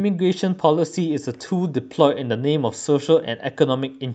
immigration policy is a tool deployed in the name of social and economic